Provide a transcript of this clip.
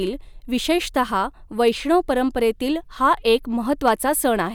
विशेषतः वैष्णव परंपरेतील हा एक महत्त्वाचा सण